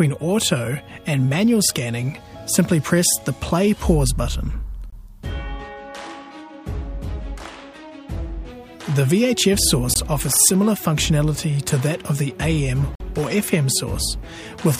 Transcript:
auto and manual scanning, simply press the play pause button. The VHF source offers similar functionality to that of the AM or FM source, with